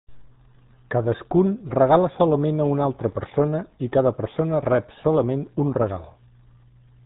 Cadascun regala solament a una altra persona, i cada persona rep solament un regal.